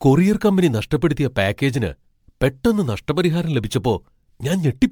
courier company നഷ്ടപ്പെടുത്തിയ പാക്കേജിന് പെട്ടെന്ന് നഷ്ടപരിഹാരം ലഭിച്ചപ്പോ ഞാൻ ഞെട്ടിപ്പോയി